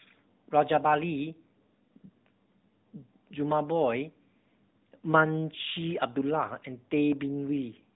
Rajabali Jumabhoy Munshi Abdullah and Tay Bin Wee